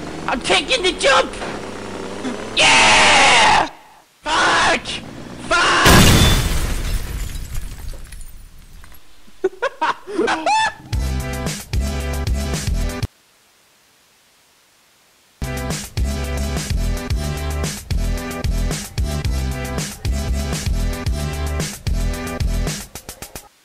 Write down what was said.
I'm taking the jump.